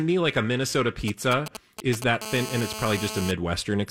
me, like a Minnesota pizza is that thin, and it's probably just a Midwestern